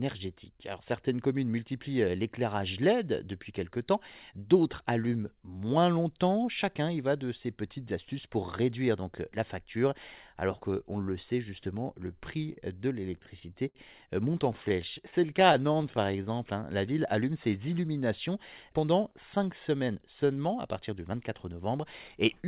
énergétique Alors certaines communes multiplient euh, l'éclairage LED depuis quelque temps, d'autres allument moins longtemps. Chacun y va de ses petites astuces pour réduire donc euh, la facture, alors qu'on le sait justement, le prix de l'électricité euh, monte en flèche. C'est le cas à Nantes par exemple. Hein. La ville allume ses illuminations pendant cinq semaines seulement à partir du 24 novembre et